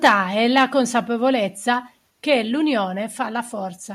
e la consapevolezza che l'unione fa la forza.